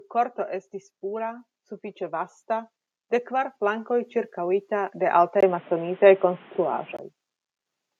korto estis pura, sufiĉe vasta, de kvar flankoj ĉirkaŭita de altaj masonitaj konstruaĵoj.